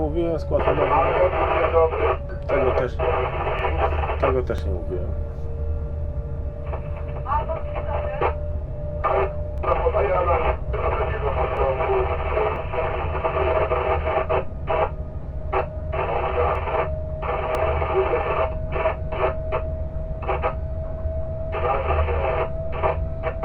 mówiłem, skład Tego też, tego też nie mówiłem.